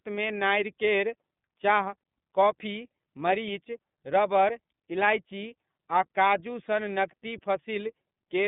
नारिकेर, चाह, कॉफी, मरीच, रबर, इलाइची आ काजू सन नकदी फसिल